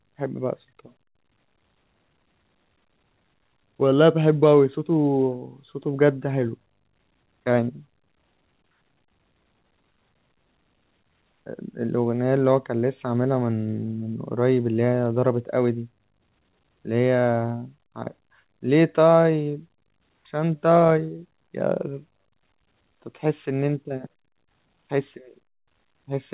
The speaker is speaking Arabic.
بحب بهاء سلطان والله بحبه قوي صوته صوته بجد حلو يعني الأغنية اللي هو كان لسه عاملها من من قريب اللي هي ضربت قوي دي اللي هي ع- ليه طيب عشان طيب يا ز- تحس إن أنت تحس تحس